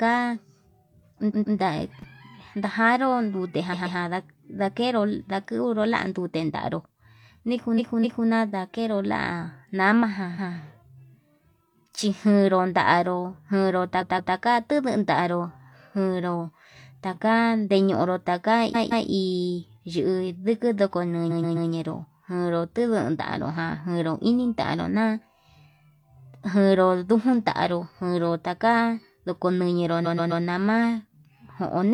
nda ndajaru nruté lakenro laknero nundan ndute la'a nró nikuna ndakenro la'a, namajan chikenru lanró kenro taka niken ndanró njero taka ndeñonro taka hi yuku ndiki ñoneró, njeru tunundanu ján njenró inin tanuna njenru ndujun tanruu njeru taka ndoko niñinru nama'a njone